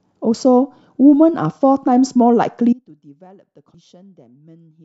also women are four times more likely